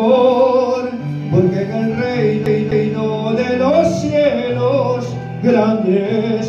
Señor, porque en el reino de los cielos grande es